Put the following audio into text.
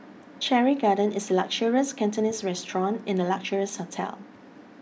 Cherry Garden is a luxurious Cantonese restaurant in a luxurious hotel